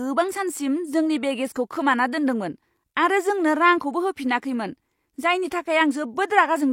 गोबां सानसिम जोंनि बेगेजखौ खोमाना दोन्दोंमोन आरो जोंनो रांखौबो होफिनाखैमोन, जायनि थाखाय आं जोबोद रागा